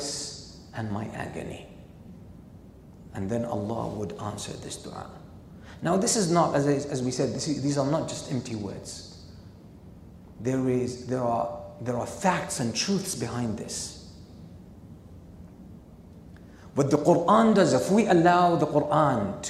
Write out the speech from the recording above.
stress and my agony. And then Allah would answer this dua. Now, this is not, as, I, as we said, is, these are not just empty words. There, is, there, are, there are facts and truths behind this. What the Quran does, if we allow the Quran